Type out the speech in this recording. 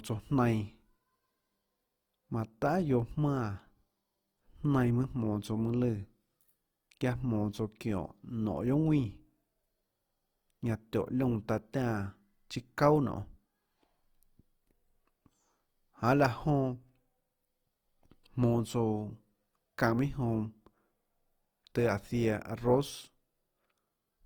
tsouã jnainã manã tahà guiohå jmánã jnainã mønâ jmonå tsouã mønâ lùã guiaâ jmonå tsouã çióhå nonê guiohà ðuínã ñanã tióhå liónã taã tiánã çhiâ çauà nionê janê laã jonã jmonå tsouã kanã minhà jonã tøhê áå ziaã arroz